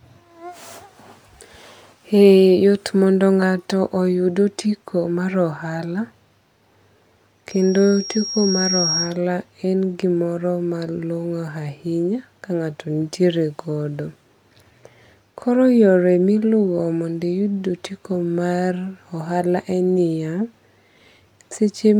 E yot mondo ng'ato oyud otiko mar ohala. Kendo otiko mar ohala en gimoro malong'o ahinya ka ng'ato nitiere godo. Kor yore miluwo mond iyud otiko mar ohala en niya. Seche